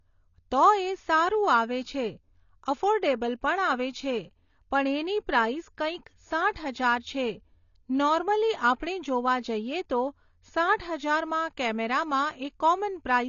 તો એ સારું આવે છે અફોર્ડેબલ પણ આવે છે પર એની પ્રાઈઝ કંઈક સાઠ હજાર છે. નોર્મલી આપણે જોવા જઈએ તો સાઠ હજારમાં કૅમેરામાં એ કૉમન પ્રાઈઝ